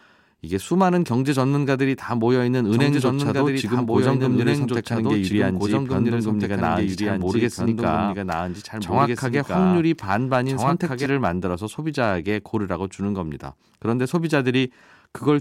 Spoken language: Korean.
이게 수많은 경제 전문가들이 다 모여 있는 은행조차도 지금 고정금리를 선택하는 게 유리한지 변동금리가 나은지 잘 모르겠으니까 정확하게 확률이 반반인 선택지를 만들어서 소비자에게 고르라고 주는 겁니다. 그런데 소비자들이 그걸